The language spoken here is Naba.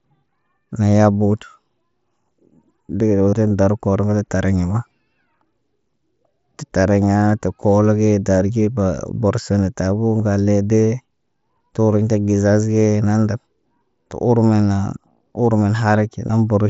Neya but dee geden dar kor məla tariɲema. Tə tariɲaa ta koolo ge darɟet B, borsene tabu ŋgal leede. Toriɲ tak gizaz ge naŋg nap Tə oromənaa, oroman haaricin ɗaŋg